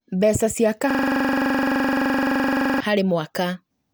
Mbeca cia harĩ kwa mwaka